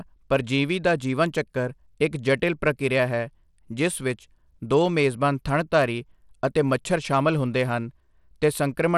ਪਰਜੀਵੀ ਦਾ ਜੀਵਨ ਚੱਕਰ ਇੱਕ ਜਟਿਲ ਪ੍ਰਕਿਰਿਆ ਹੈ ਜਿਸ ਵਿੱਚ ਦੋ ਮੇਜ਼ਬਾਨ ਥਣਧਾਰੀ ਅਤੇ ਮੱਛਰ ਸ਼ਾਮਲ ਹੁੰਦੇ ਹਨ ਤੇ ਸੰਕ੍ਰਮਣ